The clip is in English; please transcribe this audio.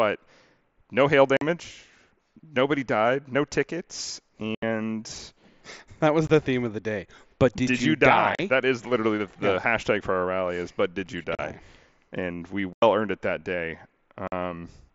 but no hail damage, nobody died, no tickets, and that was the theme of the day. But did, did you, you die? die? That is literally the, the yeah. hashtag for our rally is "But did you die?" die. And we well earned it that day. Um,